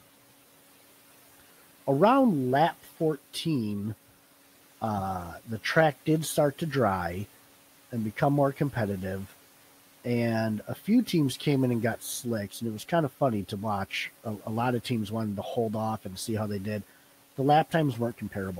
Around lap 14, uh, the track did start to dry and become more competitive. And a few teams came in and got slicks, and it was kind of funny to watch. A, a lot of teams wanted to hold off and see how they did. The lap times weren't comparable.